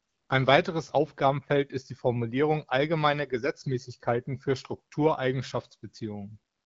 Ein weiteres Aufgabenfeld ist die Formulierung allgemeiner Gesetzmäßigkeiten für Struktur-Eigenschafts-Beziehungen.